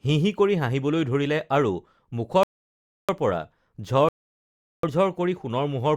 হিহি কৰি হাঁহিবলৈ ধৰিলে আৰু মুখৰ পৰা ঝৰ ঝৰ কৰি সোণৰ মোহৰ